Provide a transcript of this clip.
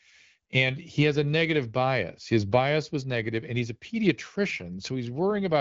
and he has a negative bias. His bias was negative, and he's a pediatrician, so he's worrying about